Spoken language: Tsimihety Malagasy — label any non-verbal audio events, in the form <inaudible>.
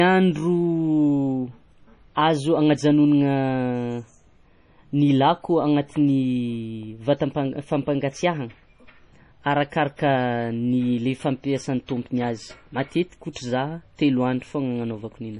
andro <hesitation> azo agnajanonagna <hesitation> ny lako agnatin'ny <hesitation> vata mpa-fampangatsiahagna <noise> arakaraka <hesitation> ny <hesitation> le fampiasan'ny tômpiny azy, matetiky otry zaha telo andro fogna agnanaovako ninaha.